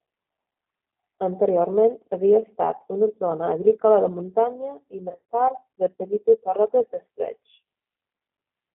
Anteriorment havia estat una zona agrícola de muntanya i més tard de petites torretes d'estiueig.